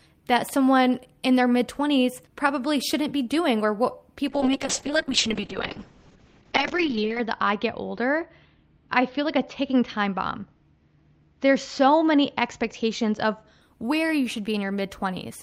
that someone in their mid 20s probably shouldn't be doing or what people make us feel like we shouldn't be doing. Every year that I get older, I feel like a ticking time bomb. There's so many expectations of where you should be in your mid 20s,